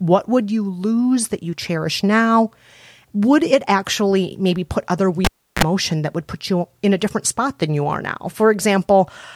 What would you lose that you cherish now? Would it actually maybe put other wheels motion that would put you in a different spot than you are now? For example,